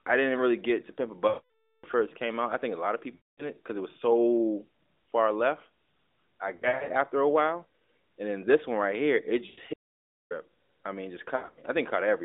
I didn't really get to Pimp a Butterfly first came out. I think a lot of people didn't because it was so far left. I got it after a while, and then this one right here, it just hit rip. I mean, just caught me. I think caught